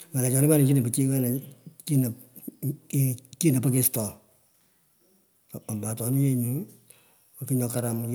crawl ki chino pu kestan ombo otoni ye ngu u kugh nye karam